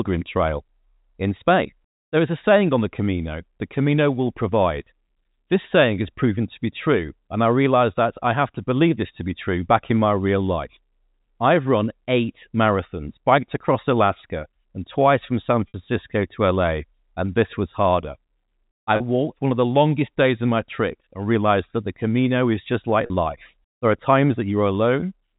Pilgrim Trail in Spain. There is a saying on the Camino the Camino will provide. This saying is proven to be true, and I realized that I have to believe this to be true back in my real life. I've run eight marathons, biked across Alaska and twice from San Francisco to LA, and this was harder. I walked one of the longest days of my trip and realized that the Camino is just like life. There are times that you're alone